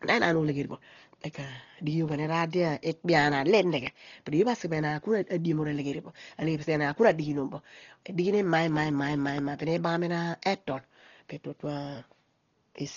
Na enaan u/legheri bo mi ka dighujugh aam raar di ikpe anaan, lo inighe but oye asighe bo enaan ku ra diemom ghom r'alegheri bo ku asighe bo olegheri iyaar enaan ku radighi nom bo ra dighi ni ima, ima ima i/baghami re/tol ku tutu esi